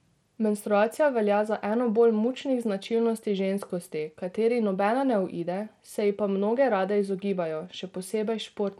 Menstruacija velja za eno bolj mučnih značilnosti ženskosti, kateri nobena ne uide, se ji pa mnoge rade izogibajo, še posebej